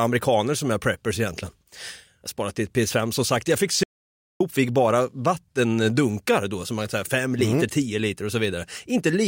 amerikaner som är preppers egentligen sparat till ett PS5 som sagt. Jag fick syn bara vattendunkar då, som man säger 5 liter, mm. 10 liter och så vidare. Inte